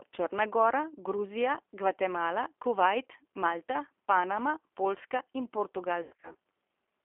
Črna Gora, Gruzija, Gvatemala, Kuvajt, Malta, Panama, Poljska in Portugalska.